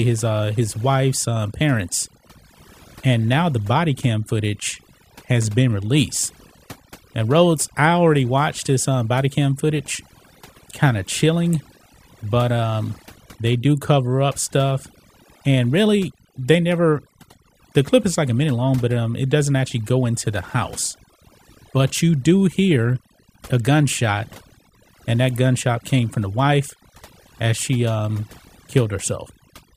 his uh, his wife's uh, parents. And now the body cam footage has been released. And Rhodes, I already watched this um, body cam footage, kind of chilling, but um, they do cover up stuff, and really they never. The clip is like a minute long, but um, it doesn't actually go into the house. But you do hear a gunshot and that gunshot came from the wife as she um, killed herself.